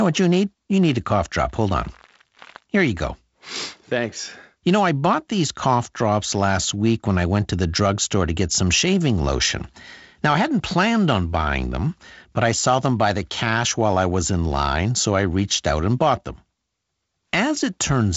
what you need? You need a cough drop. Hold on. Here you go. Thanks. You know, I bought these cough drops last week when I went to the drugstore to get some shaving lotion. Now, I hadn't planned on buying them, but I saw them by the cash while I was in line, so I reached out and bought them. As it turns